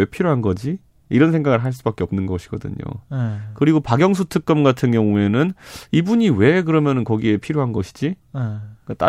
왜 필요한 거지? 이런 생각을 할 수밖에 없는 것이거든요. 네. 그리고 박영수 특검 같은 경우에는 이분이 왜 그러면은 거기에 필요한 것이지? 네. 그러니까